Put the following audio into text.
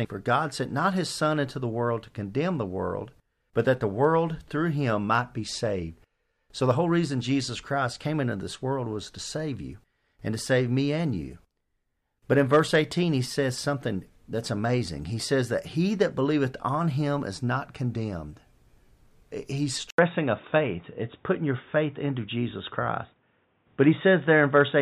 For God sent not his Son into the world to condemn the world, but that the world through him might be saved. So the whole reason Jesus Christ came into this world was to save you and to save me and you. But in verse 18, he says something that's amazing. He says that he that believeth on him is not condemned he's stressing a faith. It's putting your faith into Jesus Christ. But he says there in verse